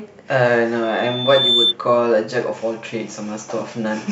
uh no I'm what you would call a Jack of all trades a master of none